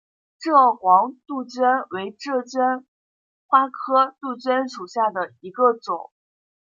蔗黄杜鹃为杜鹃花科杜鹃属下的一个种。